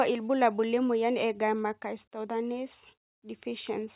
ibulabul le moyian e Gamma cystathionase deficiency.